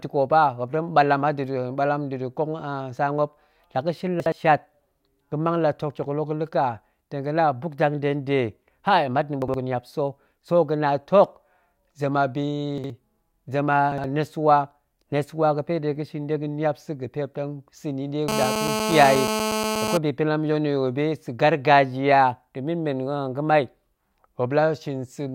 tukoop a muop tong ɓallam har da̱ da̱ ɓallam da̱da̱ nkong tsa muop, la ga̱shin la shat, la ga̱ mang latok tyoklok ga̱la̱ ka, ta̱ ga̱na muop buk dang de nde hai mat nna̱ ɓoot ga̱niap sa̱, so ga̱na tok zem a bi, zem a nesuwa, nesuwa ga̱pe ta̱ ga̱shin ɗega̱ niap sa̱ ga̱pe muop ta̱ sa̱ ni ɗe ɗa buk shai yi, akwei bi ga̱pe ma̱nɗe la ma̱yong niyi muop yin sa̱ gargaja, ga̱bi men ga̱mai, muop la shin sa̱